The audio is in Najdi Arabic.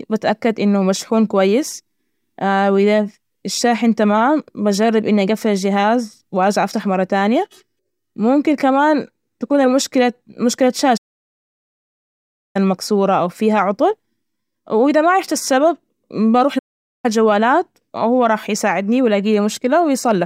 بتأكد إنه مشحون كويس، وإذا الشاحن تمام بجرب إني أجفل الجهاز، وأرجع أفتح مرة ثانيه. ممكن كمان تكون المشكلة مشكلة شاشة مكسورة أو فيها عطل، وإذا ما عرفت السبب بروح الجوالات وهو راح يساعدني ويلاجيلي المشكلة ويصلحه